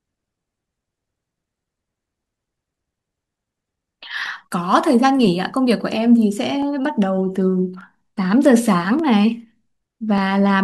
Có thời gian nghỉ ạ. Công việc của em thì sẽ bắt đầu từ 8 giờ sáng này và làm